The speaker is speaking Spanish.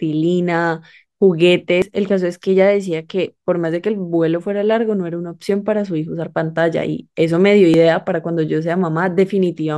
plastilina, juguetes. El caso es que ella decía que por más de que el vuelo fuera largo, no era una opción para su hijo usar pantalla y eso me dio idea para cuando yo sea mamá, definitivamente